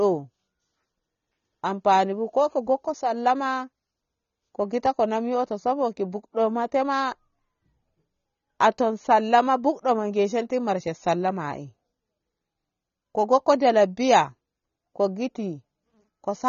anfani bu ko gokko sallama ko gita konam yoto sauwaki buɗɗo matema aton sallama buɗɗo ma geshenti sallama'e ko gokko dala biya ko giti ko